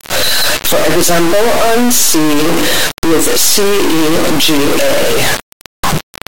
For example on C with C-E-G-A.